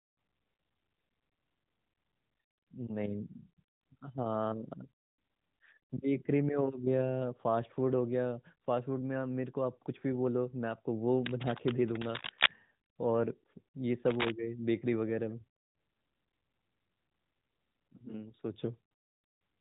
नहीं हाँ बेकरी में हो गया फास्ट फूड हो गया फास्ट फूड में आप मेरे को आप कुछ भी बोलो मैं आपको वो बना के दे दूंगा और ये सब हो गए बेकरी वगैरह में हम्म, सोचो